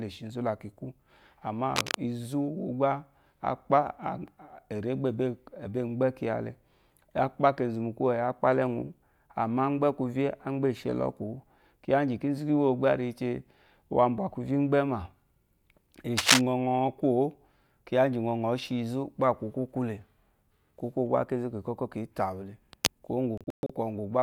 la è shi nzú la ki kwú. Àmâ izù uwu gbá è ré gba è bée mgbɛ́ kyiya le. Á kpá kkenzu mu kwuwɛyi, á kpá la ɛ́ŋwúu wu àmá á mgbɛ́ kwuvyé á mgbɛ́ e she la ɔ́kwù wu. Kyiya íŋgyì kínzú kí wo gbá ri yi tee, uwu à mbwà kwuvyé ímgbɛ́mà è shi ŋɔ, ŋɔ́ kwú ǒ, kyiya íŋgyì `ŋɔ ŋɔ̌ shi izú, gbá a kwu kwúkwú le. Kwúkwú gbá kínzú kì kókó kíi tà wu le. Kwuwó úŋgyù kwúkwú kwɔ̀ŋgwù gbá